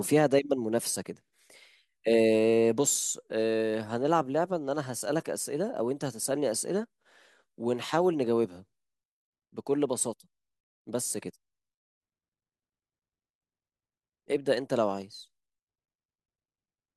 وفيها دايما منافسة كده آه، بص آه، هنلعب لعبة ان انا هسألك اسئلة او انت هتسألني اسئلة ونحاول نجاوبها بكل بساطة بس كده ابدأ انت لو عايز